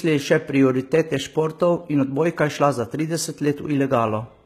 še prioritete športov in odbojka je šla za trideset let v ilegalo.